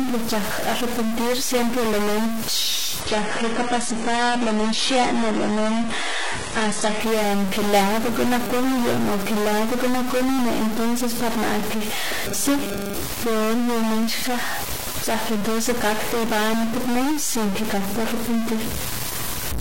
c̲h̲ak arrepentir siempre lëꞌ minn c̲h̲ak rekapasitar, lëꞌ minn xieꞌnna lëꞌ minn sdzakyena que lëꞌdugu nak guꞌn uyuꞌnn o ke lëdugu nak guꞌn uneꞌ, entonces par naꞌ ke si yu or yu minn xka dzak entonces gakda iban tib minn sin ke gakda arrepentir.